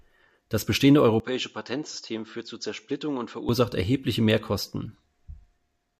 Das bestehende europäische Patentsystem führt zu Zersplitterung und verursacht erhebliche Mehrkosten.